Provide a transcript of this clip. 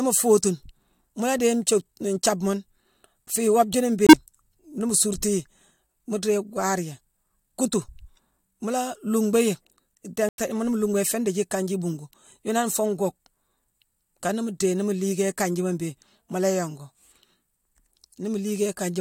mu footune, mu la déye nthiock-nthiabe mune, fii iwoobe june mbéé, nii mu suurtu yi, mu dhéye gwaar yi, kuutu, mu la luumba yi itinghta-nii mu luumba yi iféé ndiithi ikanjii ibhuungu. Yuune an foo nkuuk, akana mu déye nii mu liigé ikanjiima mbéé, mu la yongu. Nii mu liigé ikanjiima